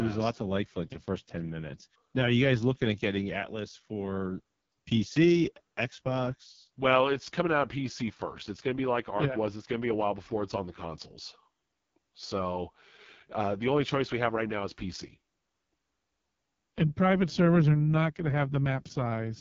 was a lot to like for like the first ten minutes. Now, you guys looking at getting Atlas for PC, Xbox. Well, it's coming out PC first. It's going to be like Ark yeah. was. It's going to be a while before it's on the consoles. So uh, the only choice we have right now is PC. And private servers are not going to have the map size.